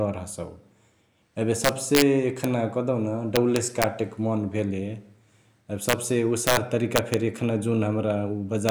डर हसउ । एबे सब्से एखना कहदेउन डौलेसे कटेके मन भेले एबे सबसे उसार तरिका फेरी एखना जुन हमरा उ